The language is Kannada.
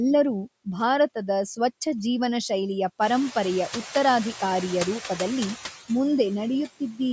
ತಾವೆಲ್ಲರೂ ಭಾರತದ ಸ್ವಚ್ಛಜೀವನ ಶೈಲಿಯ ಪರಂಪರೆಯ ಉತ್ತರಾಧಿಕಾರಿಯ ರೂಪದಲ್ಲಿ ಮುಂದೆ ನಡೆಯುತ್ತಿದ್ದೀರಿ.